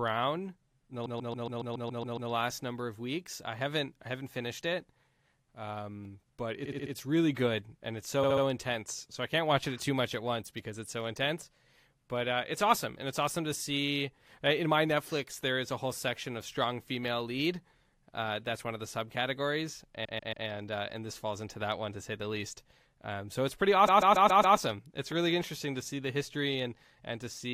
Crown in the last number of weeks. I haven't I haven't finished it. Um, but it's really good and it's so intense. So I can't watch it too much at once because it's so intense. But uh, it's awesome, and it's awesome to see. Uh, in my Netflix, there is a whole section of strong female lead. Uh, that's one of the subcategories, and uh, and this falls into that one to say the least. Um, so it's pretty awesome. It's really interesting to see the history and and to see